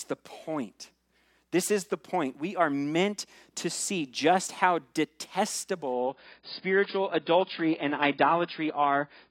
the point. This is the point. We are meant to see just how detestable spiritual adultery and idolatry are